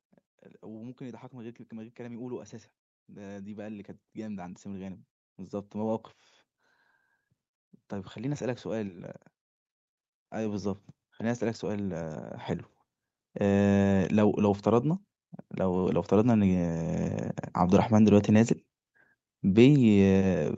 وممكن يضحك من غير من غير كلام يقوله اساسا ده دي بقى اللي كانت جامده عند سمير غانم بالظبط مواقف طيب خليني اسالك سؤال ايوه بالظبط خليني اسالك سؤال آه، حلو آه لو لو افترضنا لو لو افترضنا ان آه، عبد الرحمن دلوقتي نازل بي آه،